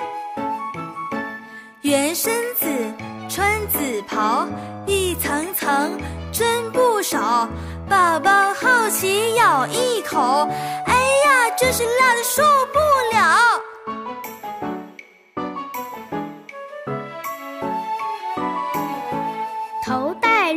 圆身子，穿紫袍，一层层，真不少。宝宝好奇咬一口，哎呀，真是辣的受不了！头戴